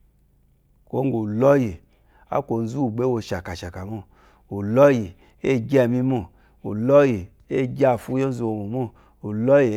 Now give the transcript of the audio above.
kú wógu illoyi akú azú wá bá éwo shaka shaka mò illoyi egye emi mó egya afú iyi ozu iwo mó mó illoyi